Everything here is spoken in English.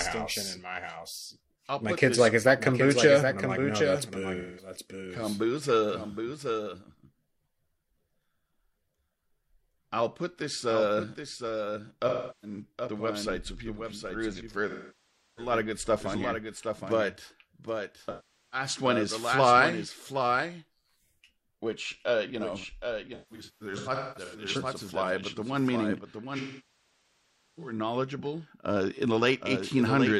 distinction in my house. I'll my kid's like, "Is that kombucha?" And I'm like, "No, that's booze." Kombucha. I'll put this uh, up the website so people can peruse it further. lot of good stuff on here, but last one is fly, which uh, you know, obviously there's lots of definitions of fly, but the one meaning Uh, in the late 1800s,